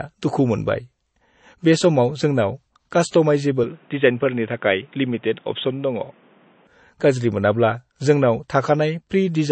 दुखु मोनबाय, बे समाव जोंनाव कास्टमाइजेबोल डिजाइनफोरनि थाखाय लिमिटेड अप्शन दङ। गाज्रि मोनाब्ला जोंनाव थाखानाय प्रि-डिजाइन्ड